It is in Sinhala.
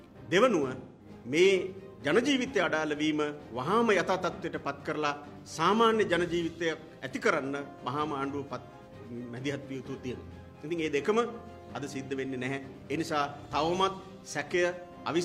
දෙවනුව මේ ජනජීවිතය අඩාලවීම වහාම යථතත්වයට පත් කරලා සාමාන්‍ය ජනජීවිතයක් ඇති කරන්න මහාම ආණ්ඩුව පත් මැදිහත්විය යුතු තියෙන. ඉතින් ඒ දෙකම අද සිද්ධ වෙන්නේ නැහැ. එනිසා තවමත් සැකය